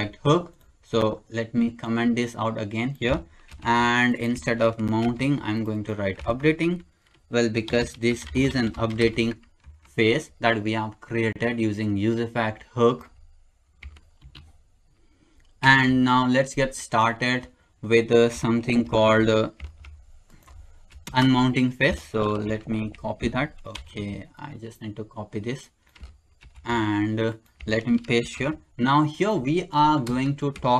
hook so let me comment this out again here and instead of mounting i'm going to write updating well because this is an updating phase that we have created using use effect hook. And now let's get started with uh, something called uh, unmounting phase. So let me copy that. Okay, I just need to copy this and uh, let me paste here. Now here we are going to talk